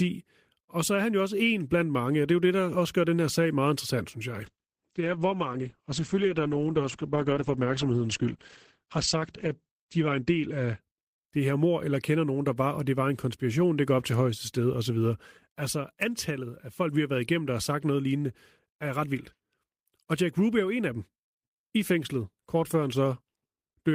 Og så er han jo også en blandt mange, og det er jo det, der også gør den her sag meget interessant, synes jeg. Det er, hvor mange, og selvfølgelig er der nogen, der også bare gør det for opmærksomhedens skyld, har sagt, at de var en del af det her mor, eller kender nogen, der var, og det var en konspiration, det går op til højeste sted, osv. Altså antallet af folk, vi har været igennem, der har sagt noget lignende, er ret vildt. Og Jack Ruby er jo en af dem, i fængslet, kort før han så